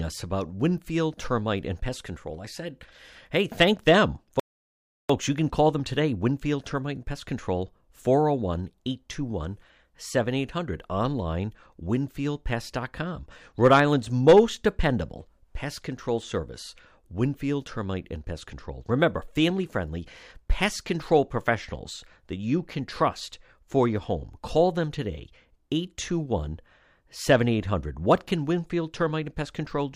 us about Winfield Termite and Pest Control. I said, hey, thank them. Folks, you can call them today, Winfield Termite and Pest Control, 401 821 7800, online, winfieldpest.com. Rhode Island's most dependable pest control service. Winfield Termite and Pest Control. Remember, family friendly pest control professionals that you can trust for your home. Call them today, 821 7800. What can Winfield Termite and Pest Control do?